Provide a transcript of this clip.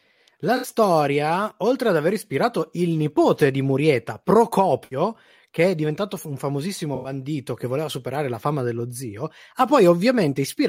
La storia, oltre ad aver ispirato il nipote di Murieta, Procopio, che è diventato un famosissimo bandito che voleva superare la fama dello zio, ha poi ovviamente ispirato